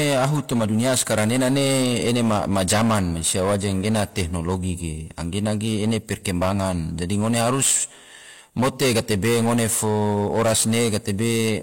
ahu toma dunia skarang nena ne, ena ma zaman mansia waje gena teknologi, anggena ge ene perkembangan dadi ngone harus mote gatebe ngone fo oras ne gatebe